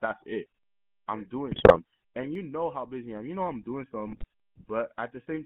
That's it. I'm doing some, and you know how busy I'm. You know I'm doing some, but at the same